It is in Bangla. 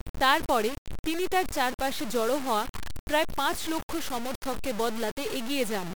তারপরে তিনি তার চারপাশে জড়ো হওয়া প্রায় পাঁচ লক্ষ্য সমর্থককে বদলাতে এগিয়ে যান।